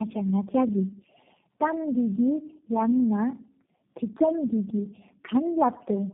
ན་ཀ་ཨིན་ཕྱུ་ནི་ཐེ་ཅེ་ན་བདེ་ཉེ་ཚེ་ཁི་ཨིན།